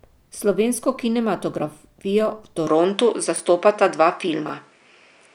Slovensko kinematografijo v Torontu zastopata dva filma.